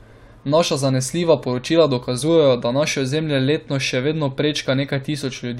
Naša zanesljiva poročila dokazujejo, da naše ozemlje letno še vedno prečka nekaj tisoč